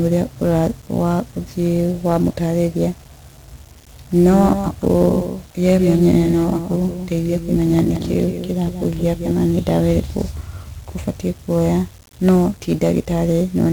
ũrĩa wathiĩ wamũtarĩria. No we mwenyewe noagũteithie kũmenya nĩkĩĩ kĩrakũgia, kana nĩ ndawa ĩrĩkũ ũbatiĩ kuoya, no tindagĩtarĩ no